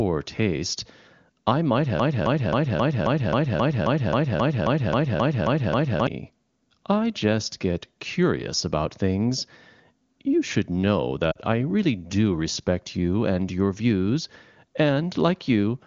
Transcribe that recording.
poor taste. I might have me. I just get curious about things. You should know that I really do respect you and your views, and, like you,